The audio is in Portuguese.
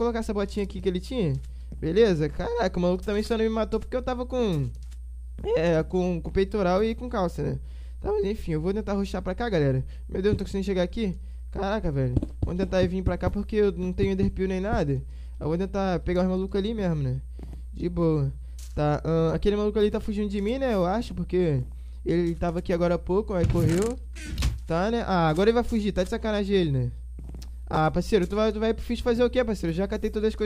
colocar essa botinha aqui que ele tinha. Beleza? Caraca, o maluco também só não me matou porque eu tava com. É, com, com peitoral e com calça, né? Tá, mas enfim, eu vou tentar ruxar pra cá, galera. Meu Deus, não tô conseguindo chegar aqui. Caraca, velho. Vou tentar vir pra cá porque eu não tenho enderpeel nem nada. Eu vou tentar pegar os malucos ali mesmo, né? De boa. Tá, aquele maluco ali tá fugindo de mim, né? Eu acho, porque ele tava aqui agora há pouco, aí correu. Tá, né? Ah, agora ele vai fugir. Tá de sacanagem ele, né? Ah, parceiro, tu vai, tu vai pro Fish fazer o quê, parceiro? já catei todas as coisas